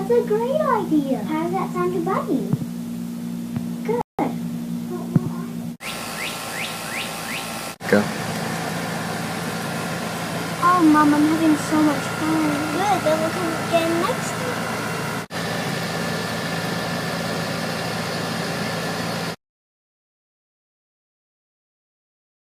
that's a great idea. How does that sound to Buddy? Good. Go. Oh, Mom, I'm having so much fun. Good, then we'll come again next time.